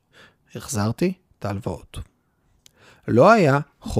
החזרתי את ההלוואות. לא היה